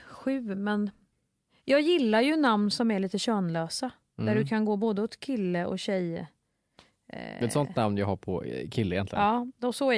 Men jag gillar ju namn som är lite könlösa. Mm. Där du kan gå både åt kille och tjej. Det är ett sånt namn jag har på eh, kille egentligen. Ja, då så är